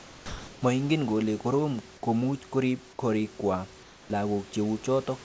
Moingen kole korom komuch Korib gorikwai lagok cheuchoto